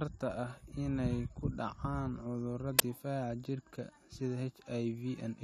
ah inay ku dhacaan cudurrada difaaca jirka sida HIV/AIDS.